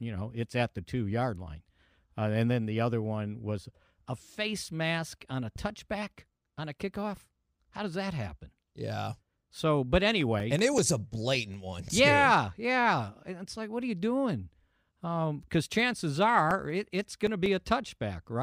You know, it's at the two yard line. Uh, and then the other one was a face mask on a touchback on a kickoff. How does that happen? Yeah. So, but anyway. And it was a blatant one. Too. Yeah, yeah. It's like, what are you doing? Because um, chances are it, it's going to be a touchback,